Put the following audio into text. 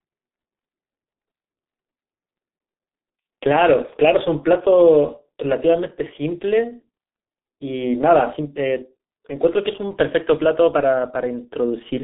Claro, claro, es un plato relativamente simple y nada, sim- eh, encuentro que es un perfecto plato para, para introducirse